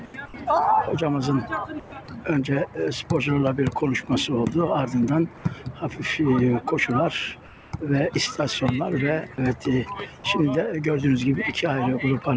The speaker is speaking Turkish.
Hocamızın önce sporcularla bir konuşması oldu. Ardından hafif koşular, ve istasyonlar ve evet e, şimdi de gördüğünüz gibi iki ayrı grup